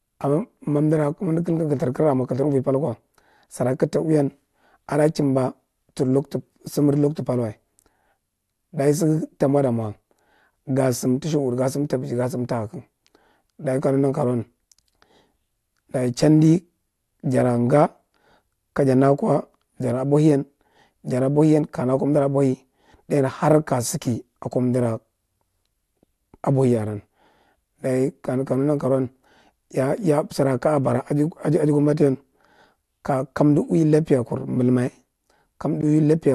amma mamadara, mamda kainga ka kilthir kig ra mwa kilthir amuui pal kwa sara kig ta uiyan ada chimba sar lokia, samar loktu pal wa dayi saga ta maada mwa ga sam tashukud, ga sam tabiji ga sam tahag? Dayi ka naga nankaroan dagi chandi jara nga kaja naka jara abwahiyan, jara abwahiyan kaga naka amdara abwahi, dari nya har ka saki aka amdara abwahi ran. Dagi ka nag- kandga nankaroan, ya a- ya’an sara kaya a bara aji- aji gomnati aran kam- kamda ui lapiya kur milma, kamda ui lapiya